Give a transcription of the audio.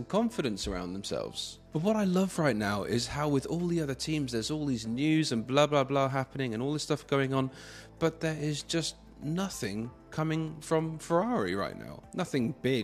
confidence around themselves. But what I love right now is how with all the other teams there's all these news and blah blah blah happening and all this stuff going on, but there is just nothing coming from Ferrari right now. Nothing big